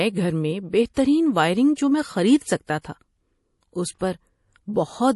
گھر میں بہترین وائرنگ جو میں خرید سکتا تھا، اس پر بہت